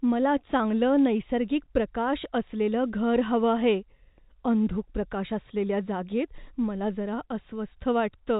मला चांगलं नैसर्गिक प्रकाश असलेलं घर हवं आहे, अंधुक प्रकाश असलेल्या जागेत मला जरा अस्वस्थ वाटतं.